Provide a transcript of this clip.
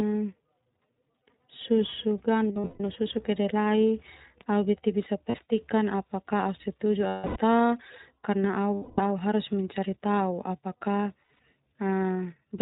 susu gandum no susu kedelai au bisa pastikan apakah au